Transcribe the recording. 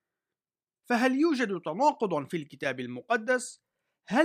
فهل يوجد تناقض في الكتاب المقدس؟ هل